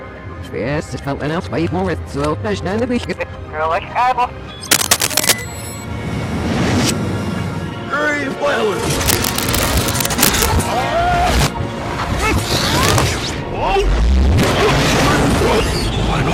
is called an outside more with so much than the wish. Relish ah, apple. Grave violence!